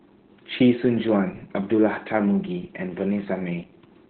Chee Soon Juan Abdullah Tarmugi and Vanessa Mae